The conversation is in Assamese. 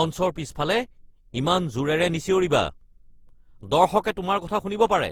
মঞ্চৰ পিছফালে ইমান জোৰেৰে নিচিঞৰিবা। দৰ্শকে তোমাৰ কথা শুনিব পাৰে।